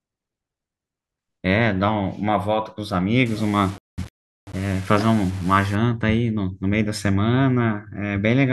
É, dar um- uma volta com os amigos, uma É, fazer um- uma janta aí no, no meio da semana é bem legal